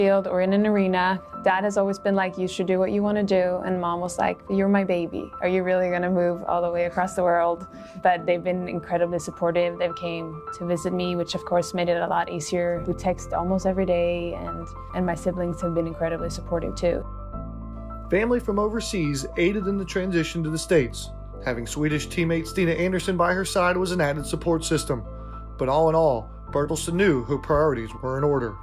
field or in an arena. Dad has always been like, you should do what you want to do. And mom was like, you're my baby. Are you really going to move all the way across the world? But they've been incredibly supportive. They have came to visit me, which of course made it a lot easier. We text almost every day and, and my siblings have been incredibly supportive too. Family from overseas aided in the transition to the States. Having Swedish teammate Stina Anderson by her side was an added support system. But all in all, Bertilsson knew her priorities were in order.